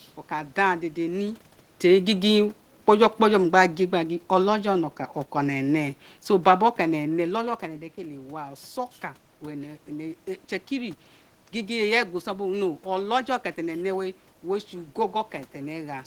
o ke da ghan dede na teri gingin kpeje kpeje mo gba gin gbe eghan gin olo je nakani ene nee inoli aka ene kele waa o sa oka oroun ene itsekiri gin eyi eguse bi ri mo olaya ekan owun ene ne noe owun re se gogo okan ti ane ghe